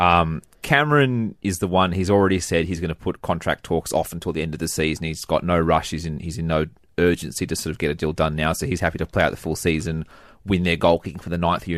Um, Cameron is the one he's already said he's going to put contract talks off until the end of the season. He's got no rush. He's in he's in no urgency to sort of get a deal done now. So he's happy to play out the full season, win their goal kicking for the ninth year